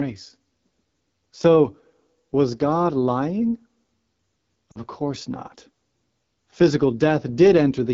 race. So, was God lying? Of course not. Physical death did enter the